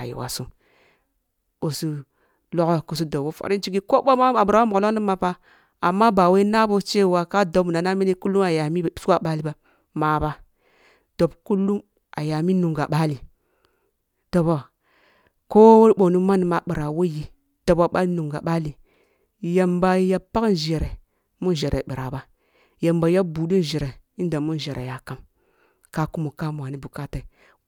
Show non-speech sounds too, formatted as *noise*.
rayuwasun ъbo su logho kusu dob wo farin ciki, ko bamu ъwa’abira ko mollong ɗimafa amma bawar nabo chewa ka dob nana kullum aya mi suga bali, mahba *hesitation* dob kulum ayami nunga ъali dobo ko ъo niman a ъira woyi, dobo ъa nuga bali, yamba ya pag njere, munjere ъbira, vamb ya budi njere yanda mu njere yakam, ka kumo ka muani bukata